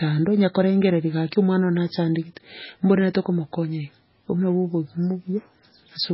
emechando, nya korengereria gaki omwana one achandegete, bwenerete komokonya iga. Obwo nabo obogima obuya ase